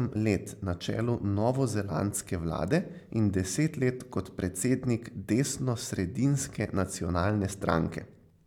let na čelu novozelandske vlade in deset let kot predsednik desnosredinske Nacionalne stranke.